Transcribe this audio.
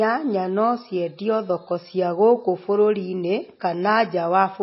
Nyanya no ciendio thoko cia guku bũrũri-inĩ kana nja wa